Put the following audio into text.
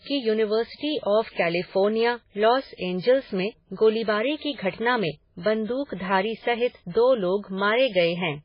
कि university of California Los Angeles में गोलीबारी की घटना में, बंदूक़धारी सहित, दो लोग मारे गए हैं.